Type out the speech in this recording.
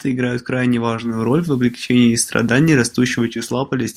играют крайне важную роль в облегчении страданий растущего числа палестинских